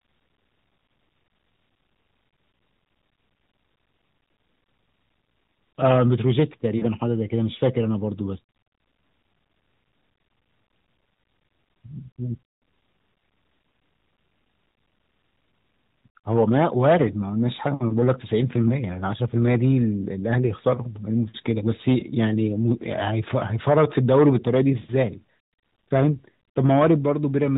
اه متروجيت تقريبا حاجة زي كده مش فاكر انا برضو بس هو ما وارد ما قلناش حاجه انا بقول لك 90% يعني 10% دي ال- الاهلي يخسرهم ايه المشكله بس يعني م- هيف- هيفرط في الدوري بالطريقه دي ازاي فاهم طب ما وارد برضه بيراميدز